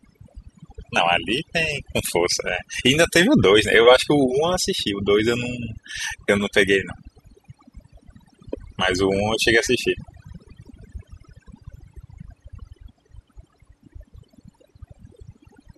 Não, ali tem com força. é. E ainda teve o dois, né? Eu acho que o um eu assisti, o dois eu não, eu não peguei, não. Mas o um eu cheguei a assistir.